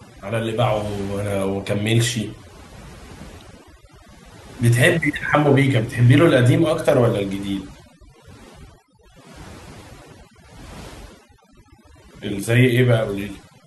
على اللي باعه وانا ومكملش بتحبي إيه حمو بيكا بتحبي له القديم اكتر ولا الجديد ال- زي ايه بقى قولي لي